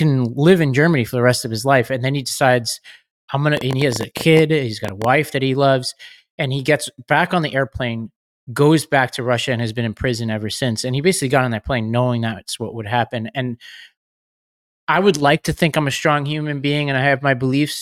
can live in Germany for the rest of his life. And then he decides I'm gonna and he has a kid, he's got a wife that he loves, and he gets back on the airplane, goes back to Russia and has been in prison ever since. And he basically got on that plane knowing that's what would happen. And I would like to think I'm a strong human being and I have my beliefs,